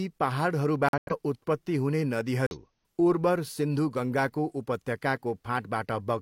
पाहाडहरूबाट उत्पत्ति हुने नदीहरू उर्वर सिन्धु गङ्गाको उपत्यकाको फाँटबाट